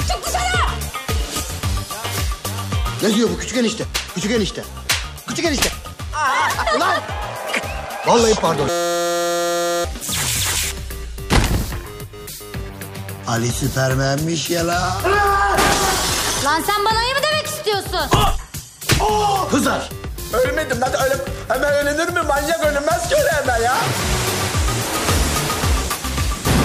Çok dışarı! Ne diyor bu küçük enişte? Küçük enişte. Küçük enişte. Aa, ulan! Vallahi pardon. Ali Süpermen'miş ya la. Lan sen bana iyi mi dedin? kızar. Ölmedim lan öyle hemen ölenir mi? Manyak ölmez, ki öyle hemen ya.